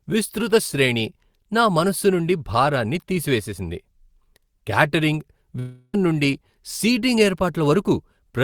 విస్తృత శ్రేణి నా మనస్సు నుండి భారాన్ని తీసివేసింది, క్యాటరింగ్, నుండి సీటింగ్ ఏర్పాట్ల వరకు,